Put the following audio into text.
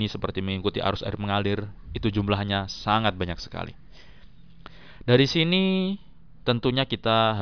seperti mengikuti arus air mengalir, itu jumlahnya sangat banyak sekali. Dari sini tentunya kita